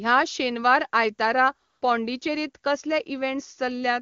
ह्या शेनवार आयतारा पॉडींचेरींत कसले इवँट्स चल्ल्यात?